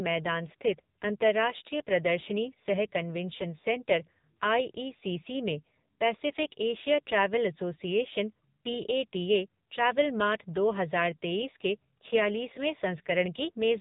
मैदान स्थित अंतर्राष्ट्रीय प्रदर्शनी सह convention centre I E C C में Pacific Asia travel association P A T A travel mart दो हजार तेईस के छियालीसवें संस्करण की